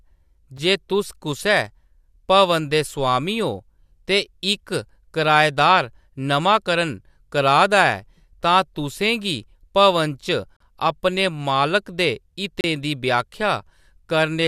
जे तुस कुसै भवन दे स्वामी ओ ते इक कराएदार नमांकरण करा दा ऐ, तां तुसें गी भवन च अपने मालक दे हितें दी व्याख्या करने